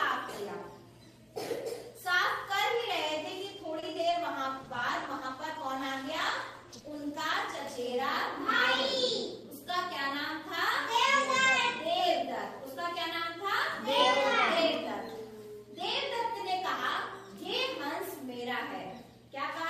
है क्या